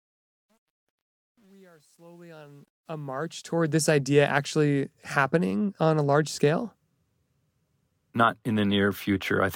do you think that we are slowly on a march toward this idea actually happening on a large scale? Not in the near future. I